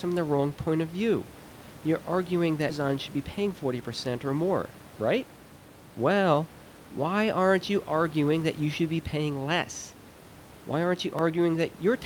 from the wrong point of view. You're arguing that Amazon should be paying 40% or more, right? Well, why aren't you arguing that you should be paying less? Why aren't you arguing that your